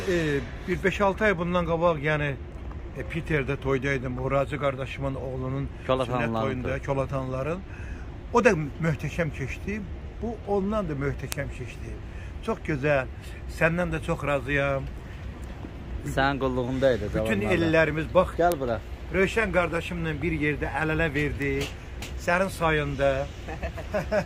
e, bir 5-6 ay bundan qabaq, yəni e, Piterdə toyda idim, bu Razi qardaşımın oğlunun sünnet toyunda, kolatanların. O da möhtəkəm keçdi, bu ondan da möhtəkəm keçdi. Çox gözəl, səndən də çox razıyam. Sənin qulluğunda idi. Bütün ellərimiz, bax, Gəl bura. Rövşən qardaşımla bir yerdə əl-ələ verdi. Sənin sayında.